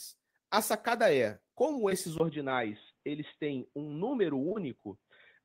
A sacada é, como esses ordinais, eles têm um número único, a gente